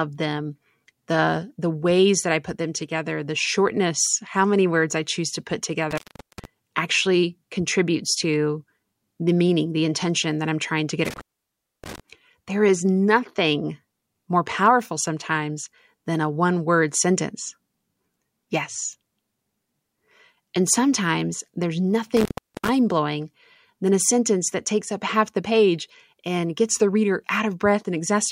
of them the the ways that I put them together, the shortness, how many words I choose to put together actually contributes to the meaning, the intention that I'm trying to get There is nothing more powerful sometimes than a one word sentence. Yes. And sometimes there's nothing mind blowing than a sentence that takes up half the page and gets the reader out of breath and